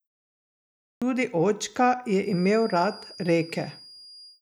Tudi očka je imel rad reke.